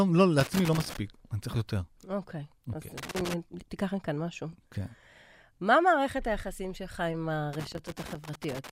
לא, לעצמי לא מספיק, אני צריך יותר. אוקיי, okay. okay. אז אוקיי. הנה, תיקח מכאן משהו. כן. Okay. מה מערכת היחסים שלך עם הרשתות החברתיות?